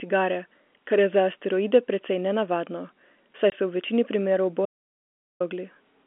cigare, kar je za asteroide precej nenavadno, saj so v večini primerov okrogli.